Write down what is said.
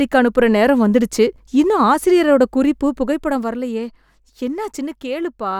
அனுப்புற நேரம் வந்துடுச்சு... இன்னும் ஆசிரியரோட குறிப்பு, புகைப்படம் வரலயே... என்னாச்சின்னு கேளுப்பா.